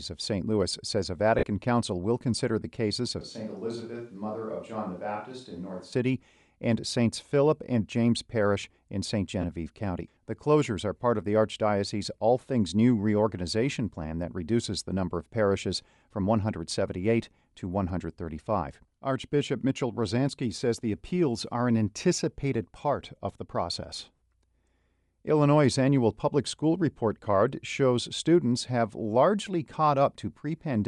of St. Louis says a Vatican council will consider the cases of St. Elizabeth, mother of John the Baptist in North City, and Saints Philip and James Parish in St. Genevieve County. The closures are part of the Archdiocese's All Things New reorganization plan that reduces the number of parishes from 178 to 135. Archbishop Mitchell Rozanski says the appeals are an anticipated part of the process. Illinois' annual public school report card shows students have largely caught up to pre pandemic